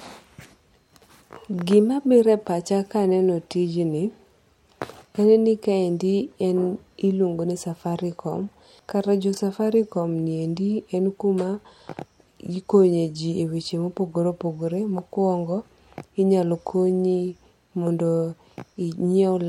Gimabiro e pacha ka eneno tijni en ni kaendi iluongo ni Safaricom. Kar jo Safaricom ni endi en kuma ikonyeji e weche ma opogore opogore , mokuongo' inyalo konyi mondo inyiew